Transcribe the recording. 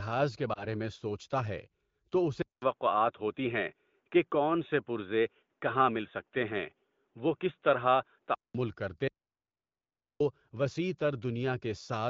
جہاز کے بارے میں سوچتا ہے، تو اسے توقعات ہوتی ہیں کہ کون سے پرزے کہاں مل سکتے ہیں، وہ کس طرح تعامل کرتے وہ وسیع تر دنیا کے ساتھ